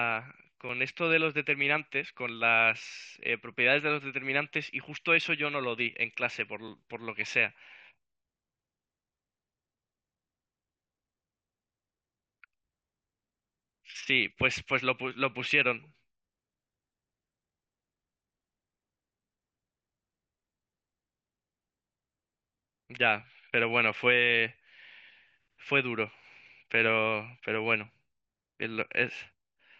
la, con esto de los determinantes, con las eh, propiedades de los determinantes, y justo eso yo no lo di en clase, por, por lo que sea. Sí, pues, pues lo, pu- lo pusieron. Ya, pero bueno, fue, fue duro, pero, pero bueno, es, lo- es-